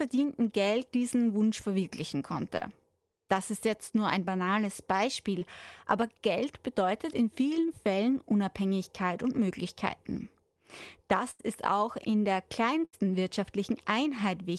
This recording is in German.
Geld diesen Wunsch verwirklichen konnte. Das ist jetzt nur ein banales Beispiel, aber Geld bedeutet in vielen Fällen Unabhängigkeit und Möglichkeiten. Das ist auch in der kleinsten wirtschaftlichen Einheit